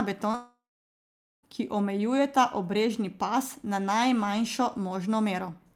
betonska ki omejujeta obrežni pas na najmanjšo možno mero.